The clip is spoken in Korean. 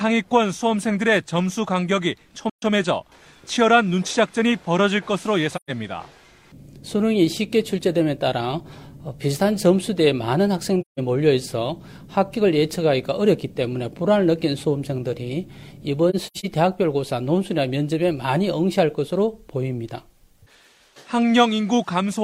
중상위권 수험생들의 점수 간격이 촘촘해져 치열한 눈치 작전이 벌어질 것으로 예상됩니다. 수능이 쉽게 출제됨에 따라 어, 비슷한 점수대에 많은 학생들이 몰려 있어 합격을 예측하기가 어렵기 때문에 불안을 느낀 수험생들이 이번 수시 대학별고사 논술이나 면접에 많이 응시할 것으로 보입니다. 학령 인구 감소와